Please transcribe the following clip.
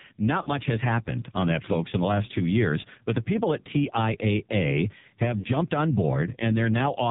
Not much has happened on that, folks, in the last two years, but the people at TIAA have jumped on board and they're now